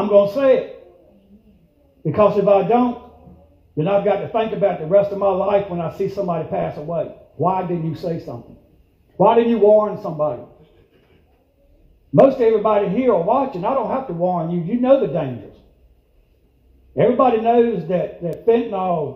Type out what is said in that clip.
I'm going to say it. Because if I don't, then I've got to think about the rest of my life when I see somebody pass away. Why didn't you say something? Why didn't you warn somebody? Most everybody here are watching. I don't have to warn you. You know the danger. Everybody knows that, that fentanyl